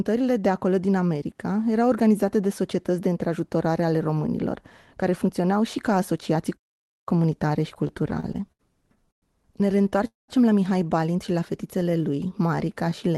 mormântările de acolo din America erau organizate de societăți de întrajutorare ale românilor, care funcționau și ca asociații comunitare și culturale. Ne reîntoarcem la Mihai Balint și la fetițele lui, Marica și